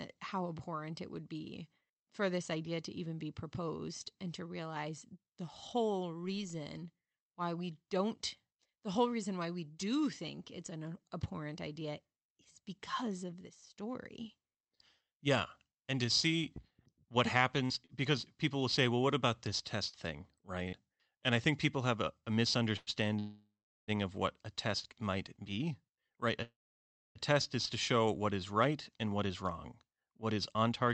that how abhorrent it would be for this idea to even be proposed and to realize the whole reason why we don't the whole reason why we do think it's an abhorrent idea is because of this story. Yeah. And to see what happens because people will say, well, what about this test thing, right? And I think people have a, a, misunderstanding of what a test might be, right? A test is to show what is right and what is wrong, what is on target